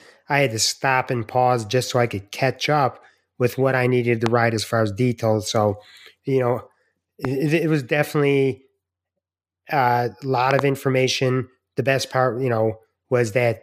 I had to stop and pause just so I could catch up with what I needed to write as far as details. So, you know, it, it was definitely uh, a lot of information. The best part, you know, was that